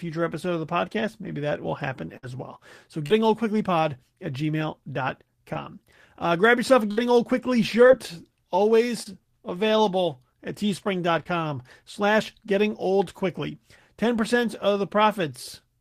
future episode of the podcast, maybe that will happen as well. So getting old quickly pod at gmail.com teespring.com. Uh, grab yourself a Getting Old Quickly shirt, always available at teespring.com slash getting old quickly. 10% of the profits